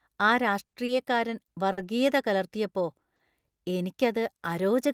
ആ രാഷ്ട്രീയക്കാരൻ വർഗീയത കലർത്തിയപ്പോ എനിക്ക് അത് അരോചകമായി